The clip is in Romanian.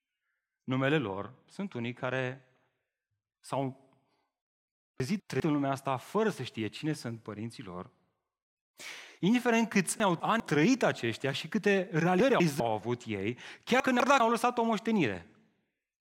numele lor, sunt unii care s-au trezit în lumea asta fără să știe cine sunt părinții lor, indiferent câți ani au trăit aceștia și câte realizări au avut ei, chiar dacă ne-au lăsat o moștenire